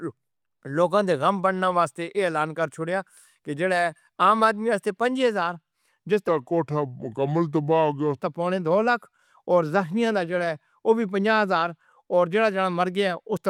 لوکل گم بڑھنا واسطے اعلان کر چھوڑے کہ عام آدمی پانچ ہزار کمَل تو پونے دو لکھ اور زخمیوں کا جو بھی پنجا ہزار اور جنے جنے مر گئے۔ اُس میں